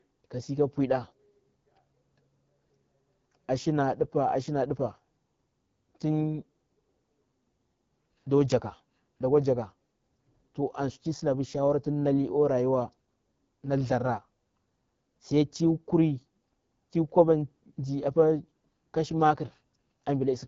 kasi ka puwhi ɗa, ashina ɗupa ashina ɗupa tindo jakka kokwa jakka. To an suti sida nedani shawara orayuwa na thzdjara, sai ti kuri tin kobani ndzi apaa kashi makr, ambla eisi